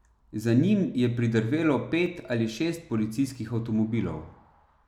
Za njim je pridrvelo pet ali šest policijskih avtomobilov.